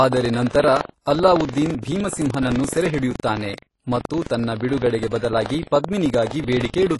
ಆದರೆ ನಂತರ, ಅಲ್ಲಾವುದ್ದೀನ್ ಭೀಮಸಿಂಹನನ್ನು ಸೆರೆಹಿಡಿಯುತ್ತಾನೆ ಮತ್ತು ತನ್ನ ಬಿಡುಗಡೆಗೆ ಬದಲಾಗಿ ಪದ್ಮಿನಿಗಾಗಿ ಬೇಡಿಕೆ